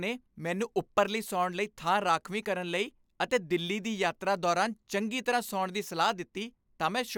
ਨੇ ਮੈਨੂੰ ਉਪਰਲੀ ਸੌਣ ਲਈ ਥਾਂ ਰਾਖਵੀਂ ਕਰਨ ਲਈ ਅਤੇ ਦਿੱਲੀ ਦੀ ਯਾਤਰਾ ਦੌਰਾਨ ਚੰਗੀ ਤਰ੍ਹਾਂ ਸੌਣ ਦੀ ਸਲਾਹ ਦਿੱਤੀ ਤਾਂ ਮੈਂ